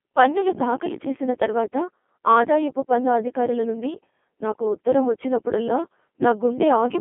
పన్నులు దాఖలు చేసిన తర్వాత ఆదాయపు పన్ను అధికారుల నుండి నాకు ఉత్తరం వచ్చినప్పుడల్లా నా గుండె